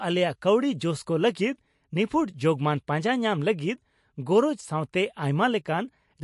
ᱟᱞᱮᱭᱟᱜ ᱠᱟᱹᱣᱰᱤ ᱡᱚᱥᱠᱚ ᱞᱟᱹᱜᱤᱫ ᱱᱤᱯᱷᱩᱴ ᱡᱳᱜᱢᱟᱱ ᱯᱟᱸᱡᱟ ᱧᱟᱢ ᱞᱟᱹᱜᱤᱫ ᱜᱚᱨᱚᱡ ᱥᱟᱶᱛᱮ ᱟᱭᱢᱟ ᱞᱮᱠᱟᱱ